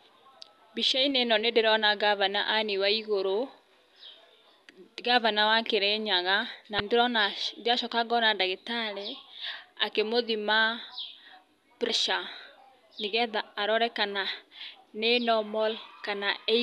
Mbicainĩ ĩno nĩ ndĩrona ngabana Anne Waigũrũ, ngabana wa Kĩrĩnyaga, na nĩ ndĩrona ndĩracoka ngona ndagĩtarĩ akĩmũthima Pressure nĩ getha arore kana nĩ normal kana ĩ